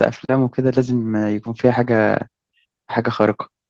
أفلامه كده لازم آه، يكون فيها حاجة حاجة خارقة